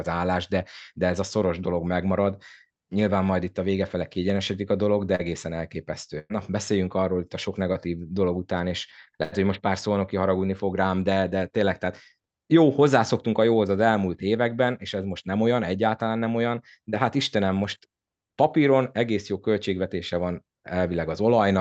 az állás, de, de ez a szoros dolog megmarad. Nyilván majd itt a vége fele kiegyenesedik a dolog, de egészen elképesztő. Na, beszéljünk arról itt a sok negatív dolog után, és lehet, hogy most pár szólnoki haragudni fog rám, de, de tényleg, tehát jó, hozzászoktunk a jóhoz az elmúlt években, és ez most nem olyan, egyáltalán nem olyan, de hát Istenem, most papíron egész jó költségvetése van elvileg az olajnak,